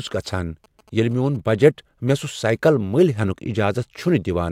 گژھان ییٚلہ میون بجٹ مےٚ سُہ سایکل مٔلۍ ہینُك اجازت چُھنہٕ دوان